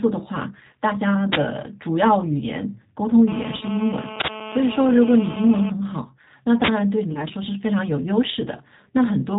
作的话，大家的主要语言沟通语言是英文，所以说如果你英文很好，那当然对你来说是非常有优势的，那很多